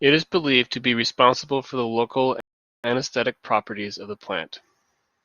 It is believed to be responsible for the local anesthetic properties of the plant.